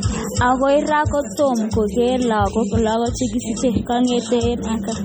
Akoi raa kotom koker lagok log chikisiche, kongete kingeon eng kaa.